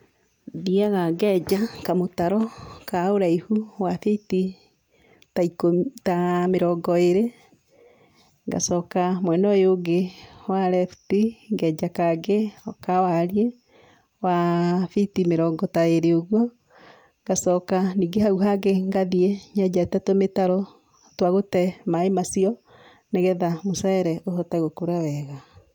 Thiaga ngenja kamũtaro ka ũraihu wa fiti ta mĩrongo ĩrĩ, ngacoka mwena ũyũ ũngĩ wa lefti ngenja kangĩ ka wariĩ wa fiti mĩrongo ta ĩrĩ ũguo, gacoka ningĩ hau hangĩ gathiĩ nyenjete tũmĩtaro twa gũte maĩ macio nĩgetha mũcere ũhote gũkũra wega.